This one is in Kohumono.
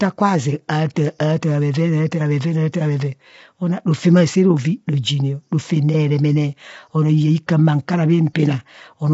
zẹẹ aatạạ, aatạạ bheven aataa bheven, aataa, bheven anang rofem aasa rovi rojinao, rofem re remene oro iyẹ ikạ mang kara mii pina anọọ